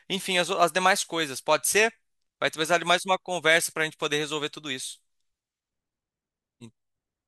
enfim, as, o- as demais coisas. Pode ser? Vai precisar de mais uma conversa para a gente poder resolver tudo isso.